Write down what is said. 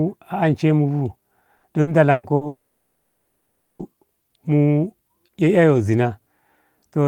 a anshe mu don dolanko mu ei e zinah toh